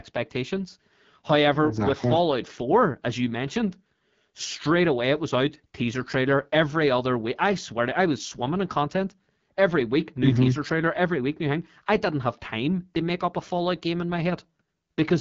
expectations. However, exactly. with Fallout 4, as you mentioned, straight away it was out, teaser trailer, every other way. I swear to I was swimming in content every week, new mm-hmm. teaser trailer, every week, new thing. I didn't have time to make up a Fallout game in my head because